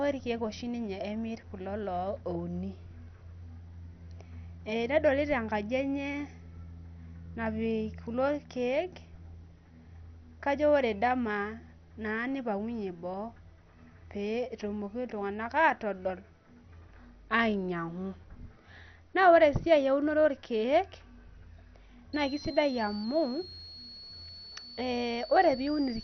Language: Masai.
irkiek emir loshi ouni ekedolita enkaji enye natuuno irkiek kajo ore dama nipangunye boo petumokini atodol ainyangu na ore esiai eunoto orkiek na kesidai amu ore pium